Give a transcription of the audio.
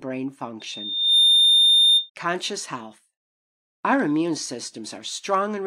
brain function? Conscious health. Our immune systems are strong and